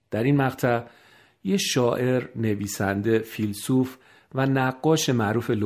در این مقطع یه شاعر، نویسنده، فیلسوف و نقاش معروف